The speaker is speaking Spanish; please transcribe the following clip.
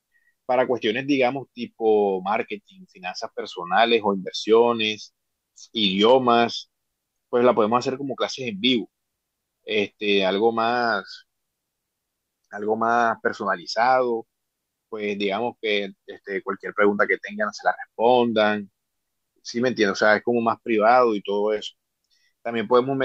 Para cuestiones, digamos, tipo marketing, finanzas personales o inversiones, idiomas, pues la podemos hacer como clases en vivo, este, algo más, algo más personalizado, pues digamos que este, cualquier pregunta que tengan se la respondan, ¿sí me entiendes? O sea, es como más privado y todo eso. También podemos